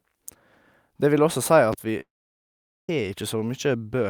Det vil også si at vi har ikke så mye